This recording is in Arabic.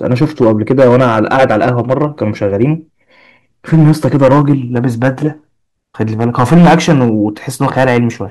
انا شفته قبل كده وانا على قاعد على القهوه مره كانوا مشغلينه فيلم يا اسطى كده راجل لابس بدله خلي بالك هو فيلم اكشن وتحس انه خيال علمي شويه